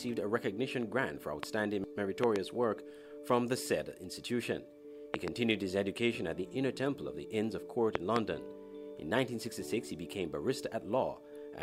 received a recognition grant for outstanding meritorious work from the said institution. He continued his education at the Inner Temple of the Inns of Court in London. In 1966, he became barrister at law